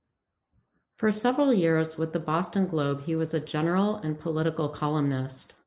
For several years with "The Boston Globe", he was a general and political columnist.